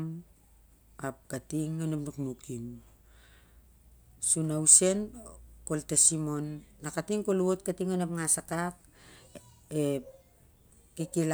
ap kating onep nuknuk kim su na u sen kol tasiman na kating na kol wot kating onep ngas akak ep kikilang